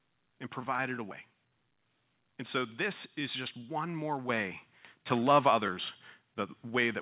and provided a way. And so this is just one more way to love others the way that